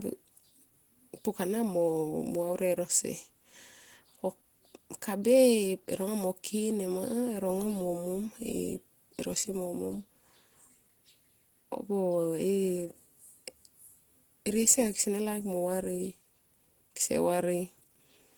pukana mo vauri. Kabe e ronga mo ki i nema erong mo mom erosi mo mom. Ngo e e eriesi anga kesenelaik mo var i kese var i.